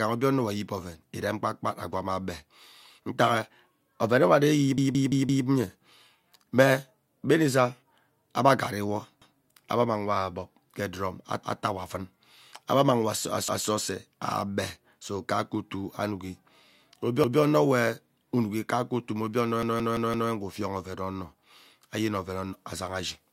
aghaha obie ono wa ayep oven erem gba kpak agham agbee utakhe oveneve are eyep eyep nyee mme gbemi zaa abe gharawo abe mmanwo agbob ke drum atawo ayen abe amangwo ase ose agbee so kaeke utuu anukhi obie ono we unukhi kaeke utu mme obie ono we ngee ufiong oven ono. eyini oven zagha ashig.